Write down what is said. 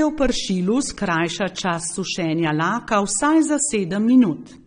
v pršilu skrajša čas sušenja laka vsaj za sedem minut.